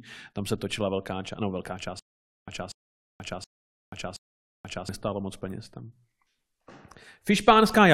Tam se točila velká část, no velká část, nestálo moc peněz tam. Fišpánská